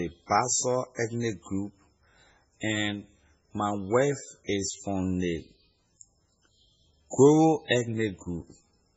ley bassa ethnic group and my wife is from ley grebo ethnic group